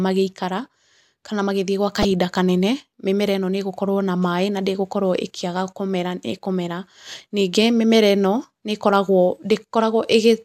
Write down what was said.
magĩikara kana magĩthiĩ gwa kahinda kanene, mĩmera ĩno nĩ ĩgũkorwo na maaĩ na ndĩgũkorwo ĩkĩaga kũmera, nĩ ĩkũmera. Ningĩ mĩmera ĩno, ndĩkoragro